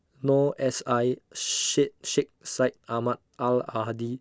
Noor S I Sheikh Sheikh Syed Ahmad Al Are Hadi